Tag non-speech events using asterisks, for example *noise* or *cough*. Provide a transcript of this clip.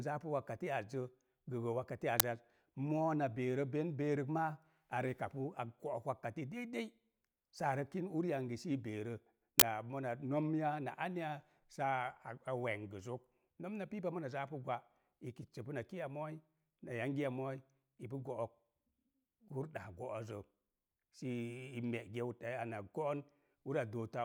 nzaapu wakkati az zə, gə gə wakkati azə, moo na beerə ben beerək maa a rekapu a go'ok wakkati deidei, saa re kin uri yangi sai beerə. Naa mona nom yaa, na aneya, saa a wengs gə zok. Nom na pii pa mona zaapu gwa, i kitsəpu na ki a mooi na yangi mooi, ipu go'ok *unintelligible* go'ozə. Si i mé *unintelligible* ana go'on, uraz dortə a